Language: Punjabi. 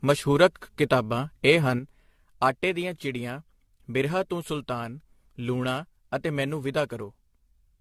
ਮਸ਼ਹੂਰਕ ਕਿਤਾਬਾਂ ਇਹ ਹਨ ਆਟੇ ਦੀਆਂ ਚਿੜੀਆਂ ਬਿਰਹਾ ਤੂੰ ਸੁਲਤਾਨ, ਲੂਣਾ ਅਤੇ ਮੈਨੂੰ ਵਿਦਾ ਕਰੋ।